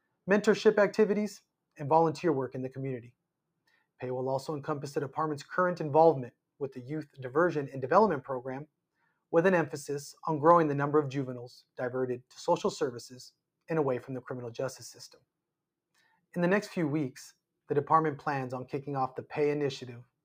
mentorship activities, and volunteer work in the community. Pay will also encompass the department's current involvement with the Youth Diversion and Development Program with an emphasis on growing the number of juveniles diverted to social services and away from the criminal justice system. In the next few weeks, the department plans on kicking off the PAY initiative